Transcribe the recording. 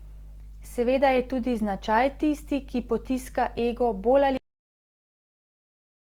Seveda je tudi značaj tisti, ki potiska ego bolj ali